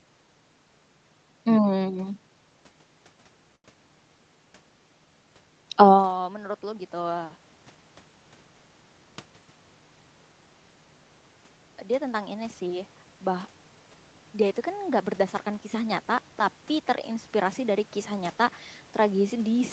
Hmm. Oh, menurut lo gitu. Dia tentang ini sih, bah dia itu kan nggak berdasarkan kisah nyata, tapi terinspirasi dari kisah nyata tragedi di